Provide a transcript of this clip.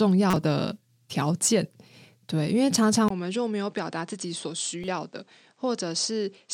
重要的条件。对，因为常常我们若没有表达自己所需要的，或者是